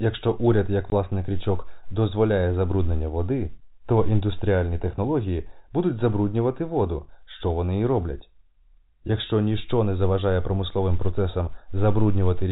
Якщо уряд, як власник річок, дозволяє забруднення води, то індустріальні технології будуть забруднювати воду, що вони і роблять. Якщо ніщо не заважає промисловим процесам забруднювати